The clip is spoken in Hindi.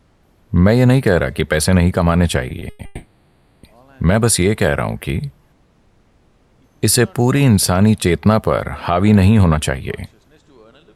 मैं ये नहीं कह रहा कि पैसे नहीं कमाने चाहिए मैं बस ये कह रहा हूं कि इसे पूरी इंसानी चेतना पर हावी नहीं होना चाहिए